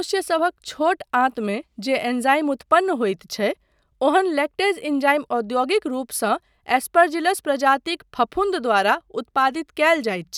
मनुष्यसभक छोट आँतमे जे एंजाइम उत्पन्न होइत छै, ओहन लैक्टेज एंजाइम औद्योगिक रूपसँ एस्परजिलस प्रजातिक फफुन्द द्वारा उत्पादित कयल जाइत